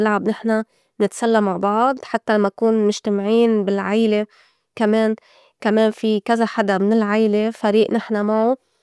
منلعب نحن منتسلّى مع بعض حتّى لمّا نكون مجتمعين بالعيلة كمان- كمان في كزا حدا من العيلة فريق نحن معو